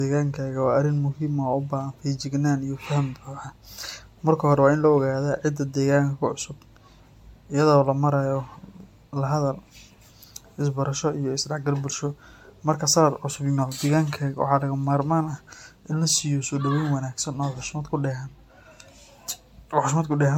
deegaankaaga waa arrin muhiim ah oo u baahan feejignaan iyo faham buuxa. Marka hore, waa in la ogaadaa cidda deegaanka ku cusub, iyadoo loo marayo la hadal, isbarasho iyo is dhexgal bulsho. Marka salaar cusub yimaado deegaankaaga, waxaa lagama maarmaan ah in la siiyo soo dhoweyn wanaagsan oo xushmad ku dheehan